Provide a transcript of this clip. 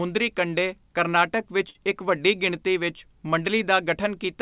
ਸਮੁੰਦਰੀ ਕੰਢੇ, ਕਰਨਾਟਕ ਵਿੱਚ ਇੱਕ ਵੱਡੀ ਗਿਣਤੀ ਵਿੱਚ ਮੰਡਲੀ ਦਾ ਗਠਨ ਕੀਤਾ